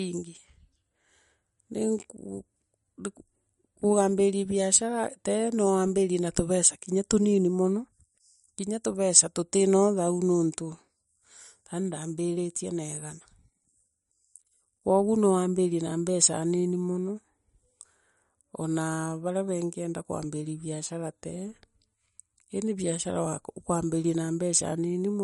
ciringi Riu kuuga gwambirie biashara taimo gwambiiria na tubeca inya tuunu mono kinya tubeca tuti noa thau niuntu tani ndaambiriitie na igana. Kuogu nowambiirie na mbeca niini mono onaa baria baingienda kuambiiria biashara taii ii ni biashara ukuambiria na mbeca mnini